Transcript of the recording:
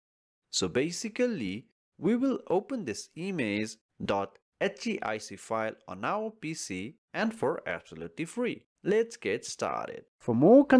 So basically, we will open this image.heic file on our PC and for absolutely free. Let's get started. For more